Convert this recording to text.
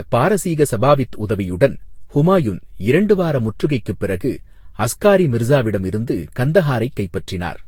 பாரசீக சபாவித் உதவியுடன் ஹுமாயூன் இரண்டு வார முற்றுகைக்குப் பிறகு அஸ்காரி மிர்சாவிடமிருந்து கந்தஹாரைக் கைப்பற்றினார்.